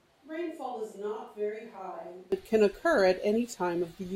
Rainfall is not very high but can occur at any time of the